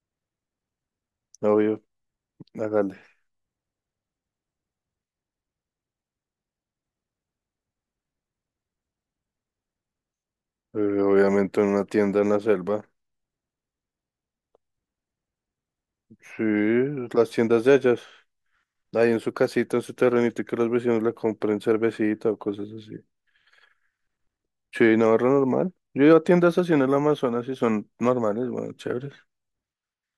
obvio, hágale. Eh, obviamente en una tienda en la selva. Sí, las tiendas de ellas. Ahí en su casita, en su terrenito, y que los vecinos le compren cervecita o cosas así. Sí, no, re normal. Yo iba a tiendas así en el Amazonas y son normales, bueno, chéveres.